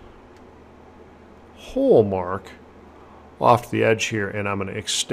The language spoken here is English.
hole mark off the edge here and I'm going to extend